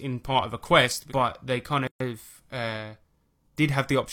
in part of a quest, but they kind of uh, did have the option